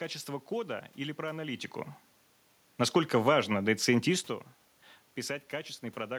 качество кода или про аналитику? Насколько важно дата-сайентисту писать качественный